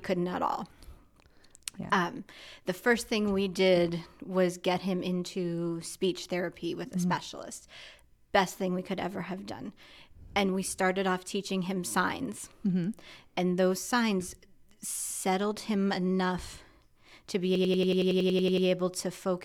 couldn't at all. Yeah. Um, the first thing we did was get him into speech therapy with a mm-hmm. specialist. Best thing we could ever have done. And we started off teaching him signs. Mm-hmm. And those signs settled him enough to be able to focus